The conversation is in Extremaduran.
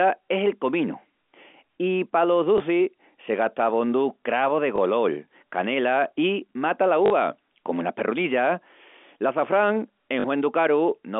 es el cominu. I palos ducis, se gasta abondu cravu de golol, canela i matalaúva, comu enas perrunillas. L'açafrán, en huendu caru, no